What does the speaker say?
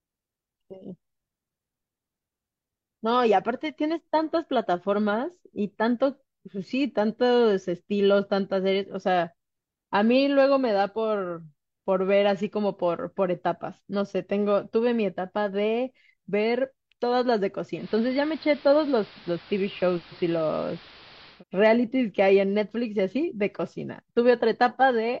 sí. No, y aparte tienes tantas plataformas y tanto, pues sí, tantos estilos, tantas series. O sea, A mí luego me da por, por ver así como por, por etapas. No sé, tengo, tuve mi etapa de ver todas las de cocina. Entonces ya me eché todos los, los TV shows y los realities que hay en Netflix y así de cocina. Tuve otra etapa de